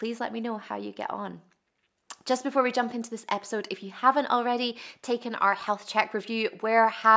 please let me know how you get on. Just before we jump into this episode, if you haven't already taken our health check review, where have